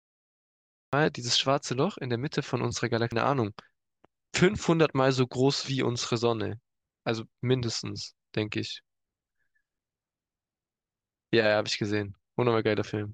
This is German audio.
mal, dieses schwarze Loch in der Mitte von unserer Galaxie keine Ahnung, 500 mal so groß wie unsere Sonne. Also mindestens, denke ich. Ja, ja, habe ich gesehen. Unnormal geiler Film.